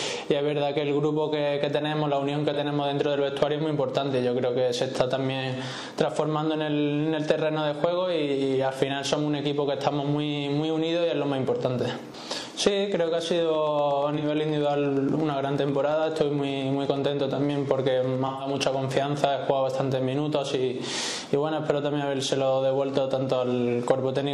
es verdad que el grupo que, tenemos, la unión que tenemos dentro del vestuario es muy importante. Yo creo que se está también transformando en el, terreno de juego y, y, al final somos un equipo que estamos muy, muy unidos y es lo más importante. Sí, creo que ha sido a nivel individual una gran temporada. Estoy muy, muy contento también porque me mucha confianza, he jugado bastantes minutos y, bueno, espero también habérselo devuelto tanto al cuerpo técnico